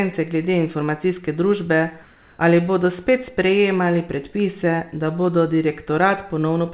glede informacijske družbe, ali bodo spet sprejemali predpise, da bodo direktorat ponovno